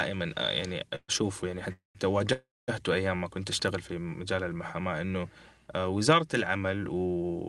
دائما آه، يعني اشوفه يعني حتى واجهته ايام ما كنت اشتغل في مجال المحاماه انه آه، وزاره العمل